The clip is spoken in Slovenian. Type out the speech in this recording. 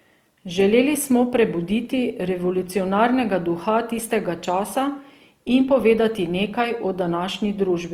Želeli smo prebuditi revolucionarnega duha tistega časa in povedati nekaj o današnji družbi.